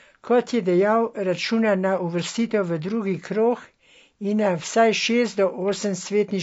Kot je dejal, računa na uvrstitev v drugi krog in na vsaj šest do osem svetniških